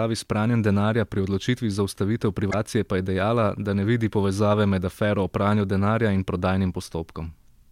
s pranjem denarja pri odločitvi za ustavitev privatizacije pa je dejala, da ne vidi povezave med afero o pranju denarja in prodajnim postopkom.